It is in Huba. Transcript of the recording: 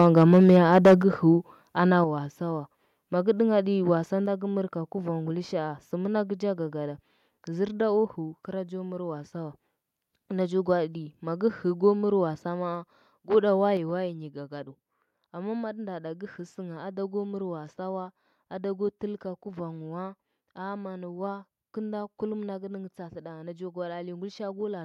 ngama mya ado gɚ hɚu ana wasa wa magɚ ɗɚnghaɗi wasa nda ka mɚr ka kuvang gulishaa sɚ mɚnagɚ cha gagada zɚrda o hɚu kɚra ko mɚr wasa wa najo gwaaɗi maka hea go mɚr wasa maa ko ɗa wayewayenyi gagadu amma matɚ nda ɗa gɚ hɚ sɚngha ada gɚ mɚr wasa wa, ada gɚ tɚl go guvang wa, aman wa, kɚlnda kullum nagɚ nɚnghɚ tsatlɚtangha. Najo gwaaɗi avenyi agulishaa go laa